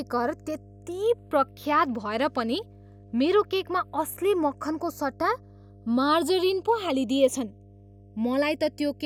Baker त्यति प्रख्यात भएर पनि मेरो केकमा असली मक्खनको सट्टा मार्जरिन पो हालिदिएछन्। मलाई त त्यो